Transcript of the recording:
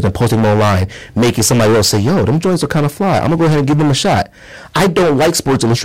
and posting them online, making somebody else say, yo, them joints are kind of fly. I'm gonna go ahead and give them a shot. I don't like Sports Illustrated